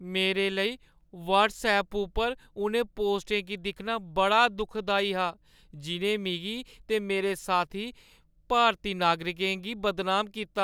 मेरे लेई व्हट्सऐप उप्पर उ'नें पोस्टें गी दिक्खना बड़ा दुखदाई हा जि'नें मिगी ते मेरे साथी भारती नागरिकें गी बदनाम कीता।